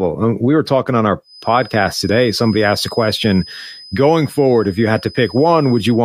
And we were talking on our podcast today. Somebody asked a question: going forward, if you had to pick one, would you